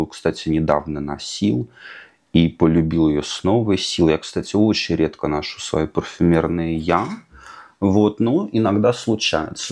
кстати, недавно носил и полюбил ее с новой силой. Я, кстати, очень редко ношу свои парфюмерные я. Вот, ну, иногда случается.